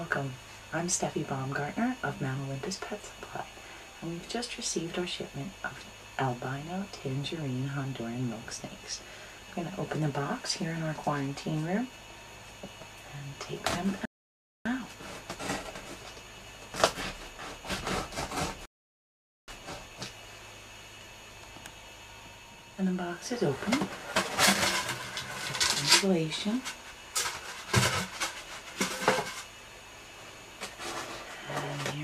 welcome. I'm Steffi Baumgartner of Mount Olympus Pet Supply, and we've just received our shipment of albino tangerine Honduran milk snakes. I'm going to open the box here in our quarantine room and take them out. And the box is open. Insulation.